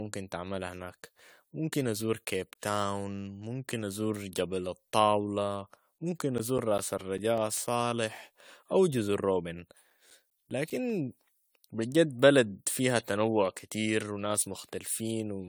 ممكن تعملها هناك، ممكن أزور كيب تاون، ممكن أزور جبل الطاولة، ممكن أزور راس الرجال صالح أو جزر روبين، لكن بالجد بلد فيها تنوع كتير و ناس مختلفين